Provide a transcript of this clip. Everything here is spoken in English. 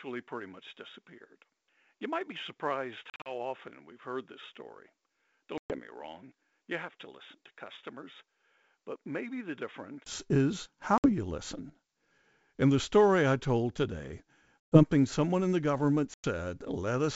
pretty much disappeared. You might be surprised how often we've heard this story. Don't me wrong, you have to listen to customers, but maybe the difference is how you listen. In the story I told today, something someone in the government said led a